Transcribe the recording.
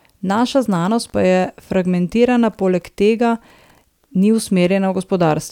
Naša znanost pa je fragmentirana, poleg tega ni usmerjena v gospodarstvo.